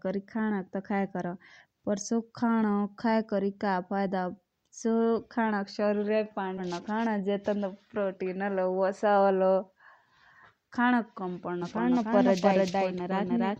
किरी तो खाए कोरू खाना। या का फैदा टेटुक खानो खाई कोरी जेबी सो सरिरक पोडनी रखनी